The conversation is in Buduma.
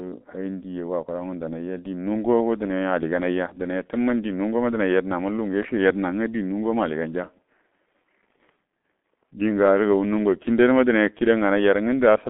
ngu hadijago akula ngundunai ja di nunguwago dine aliganaija dine fumana di nunguwama dinai yadəhaina lungu ya she yudəna nga di nunguma diganja dingu aru gagu wum wakudalwa dine kida nga naijaru ugunda asulan